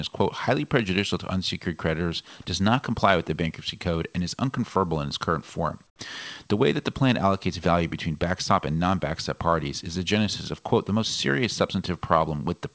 is, quote, highly prejudicial to unsecured creditors, does not comply with the bankruptcy code, and is unconferable in its current form. The way that the plan allocates value between backstop and non backstop parties is the genesis of, quote, the most serious substantive problem with the